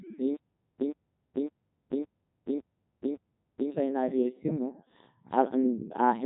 mpisai natii esimu ashu